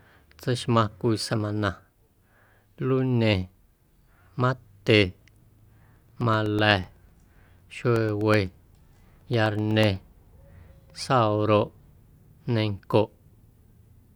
tseixmaⁿ cwii semana luñe, matye, maala̱, xuewe, yarñe, sauroꞌ, ñencoꞌ.